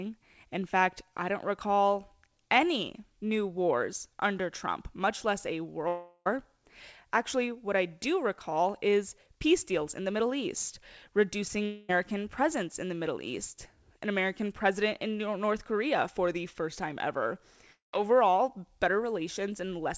In fact, I don't recall any new wars under Trump, much less a world war. Actually, what I do recall is peace deals in the Middle East, reducing American presence in the Middle East, an American president in North Korea for the first time ever. Overall, better relations and